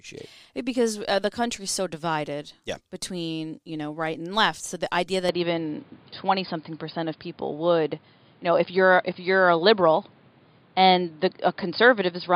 appreciate. because uh, the country's so divided. Yeah. Between you know right and left, so the idea that even twenty something percent of people would, you know, if you're if you're a liberal, and the a conservative is